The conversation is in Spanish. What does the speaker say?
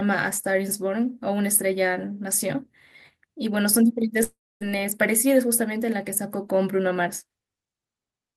llama A Star is Born o Una estrella nació. Y bueno, son diferentes canciones parecidas justamente a la que sacó con Bruno Mars.